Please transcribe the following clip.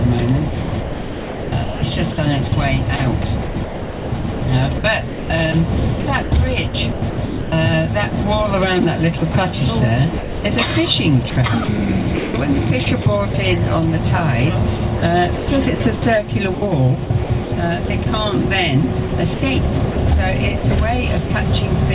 the moment. Uh, it's just on its way out. Uh, but um, that bridge, uh, that wall around that little cottage there, is a fishing trap. So when the fish are brought in on the tide, uh, because it's a circular wall, uh, they can't then escape. So it's a way